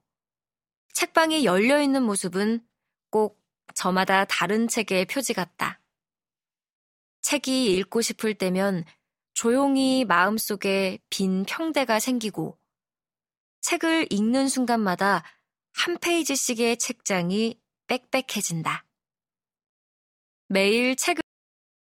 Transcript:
책방이 열려 있는 모습은 꼭 저마다 다른 책의 표지 같다. 책이 읽고 싶을 때면 조용히 마음속에 빈 평대가 생기고, 책을 읽는 순간마다 한 페이지씩의 책장이 빽빽해진다. 매일 책을